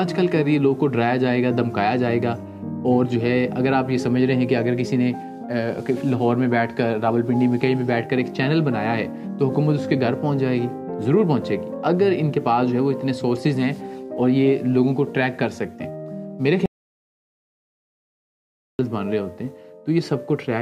आजकल कर रही है लोगों को डराया जाएगा धमकाया जाएगा और जो है अगर आप ये समझ रहे हैं कि अगर किसी ने लाहौर में बैठ कर रावलपिंडी में कहीं भी बैठ कर एक चैनल बनाया है तो हुकूमत उसके घर पहुँच जाएगी ज़रूर पहुँचेगी अगर इनके पास जो है वो इतने सोर्सेज हैं और ये लोगों को ट्रैक कर सकते हैं मेरे ख्याल चैनल्स बन रहे होते हैं तो ये सबको ट्रैक